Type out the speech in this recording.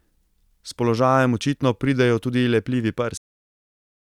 S položajem očitno pridejo tudi lepljivi prsti.